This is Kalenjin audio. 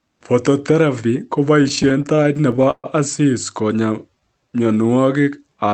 Phototherapy kopaisien tait nebo asis konyaa myonwokik ak